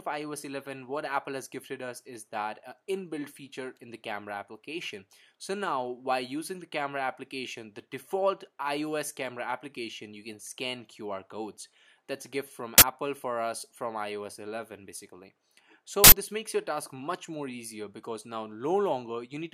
of iOS 11, what Apple has gifted us is that uh, inbuilt feature in the camera application. So now, while using the camera application, the default iOS camera application, you can scan QR codes. That's a gift from Apple for us from iOS 11, basically. So this makes your task much more easier because now no longer you need to